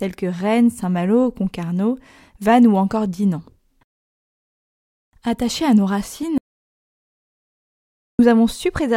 telles que Rennes, Saint-Malo, Concarneau, Vannes ou encore Dinan. Attachés à nos racines, nous avons su préserver